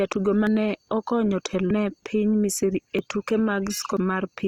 Jatugo mane okonyo telo ne piny Misri tuke mag Scop mar